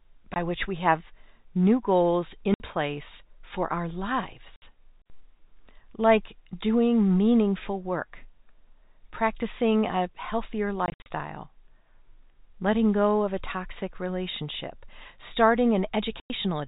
by which we have new goals in place for our lives, like doing meaningful work, practicing a healthier lifestyle, letting go of a toxic relationship, starting an educational